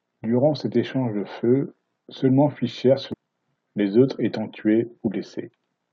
Durant cet échange de feu, seulement Fisher survécu, les autres étant tués ou blessés.